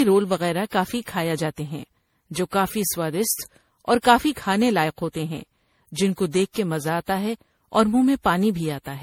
role وغیرہ کافی کھایا جاتے ہیں، جو کافی سوادسٹ اور کافی کھانے لائق ہوتے ہیں، جن کو دیکھ کے مزہ آتا ہے اور مُنہ میں پانی بھی آتا